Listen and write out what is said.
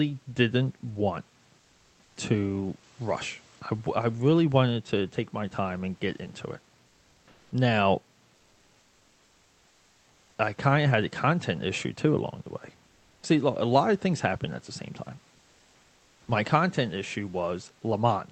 didn't want to rush. I, I really wanted to take my time and get into it. Now, I kind of had a content issue too along the way. See, a lot of things happen at the same time. My content issue was Le Mans.